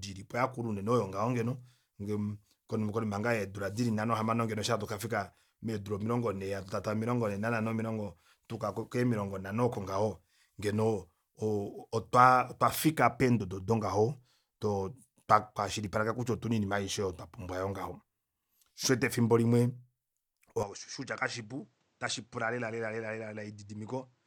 ilipo yakula unene ngeno konima ngoo yeedula dili nhano hamano ngeno eshi hatu kafika meedula omilongo nhee hatu taataya omilongo nhee na nhano omilongo tuuka keemilongo nhano oko ngaho ngono oo otwafika keendodo odo ngaho twakwashilipaleka kutya otuna oinima aishe oyo twapumbwa oyo ngaho shoo osho uwete efimbo limwe ushi kutya kashipu otashipula lela lela elididimiko